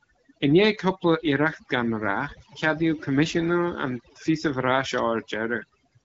I ndiaidh cúpla iarracht gan rath, ceadaíodh coimisiúnú an phíosa bhreá seo ar deireadh